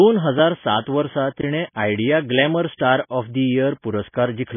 दोन हजार सात वर्सा तिणें Idea glamour star of the year पुरस्कार जिखलो.